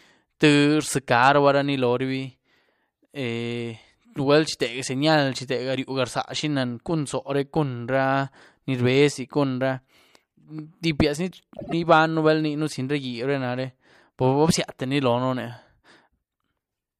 tïé rzacarabani lorubi, nugwel chi tega señal, chi tega, ryuh garzá cun zóoh re, cun ra ni rbez lií, cun ra, tipi áz ni ibanyën zin ra giieb re nare pur ba bziate ni loóhën ni.